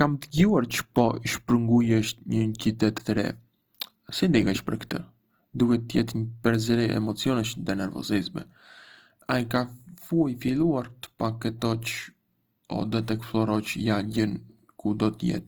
Kam dëgjuar çë po shpërngulesh në një qytet të ri... si ndihesh për këtë? Duhet të jetë një përzierje emocionesh dhe nervozizmi. A e ke filluar të paketosh o të eksplorosh lagjen ku do të